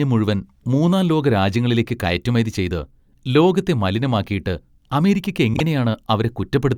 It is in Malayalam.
മുഴുവൻ മൂന്നാം ലോക രാജ്യങ്ങളിലേക്ക് കയറ്റുമതി ചെയ്ത് ലോകത്തെ മലിനമാക്കിയിട്ട് അമേരിക്കയ്ക്ക് എങ്ങനെയാണ് അവരെ കുറ്റപ്പെടുത്താൻ